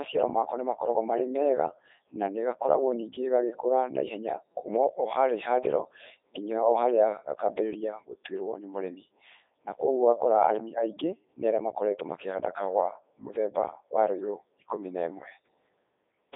maciaro mako makoragwo me mega na nĩ gakoragwo gagĩkũra wega kuma oharia ihandĩro nginya o haria gakambĩrĩria gũtuĩrwo nĩ mũrĩmi, na koguo ũgakora arĩmi aingĩ nĩarĩa makoretwo makĩhanda kahũa mũthemba wa rũirũ ikumi na imwe.